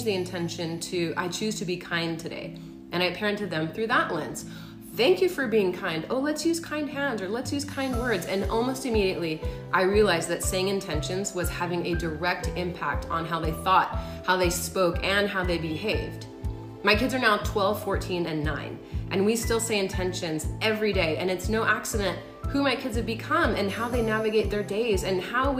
the intention to I choose to be kind today. And I parented them through that lens. Thank you for being kind. Oh, let's use kind hands or let's use kind words. And almost immediately, I realized that saying intentions was having a direct impact on how they thought, how they spoke, and how they behaved. My kids are now 12, 14, and 9, and we still say intentions every day, and it's no accident who my kids have become and how they navigate their days and how